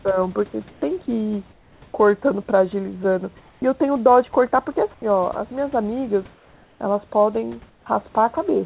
porque tem que ir cortando para agilizando. E eu tenho dó de cortar, porque assim, ó, as minhas amigas, elas podem raspar a cabeça.